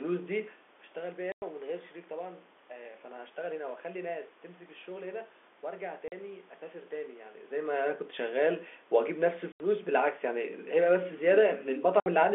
دي اشتغل بيها ومن غير شريك طبعا آه، فانا هشتغل هنا واخلي ناس تمسك الشغل هنا وارجع تاني اسافر تاني يعني زي ما انا كنت شغال واجيب نفس الفلوس بالعكس يعني هيبقى بس زياده ان المطعم اللي عندي